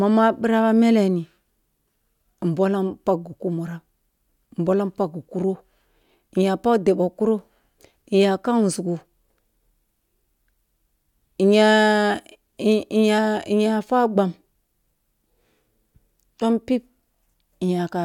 mu a birah ba mele ni in bollam pagh gi kunam in bollam pagh gi kuro inya pagh debogh lkuro, inya kang nzugu, inya fwa mbang dom pib nyaka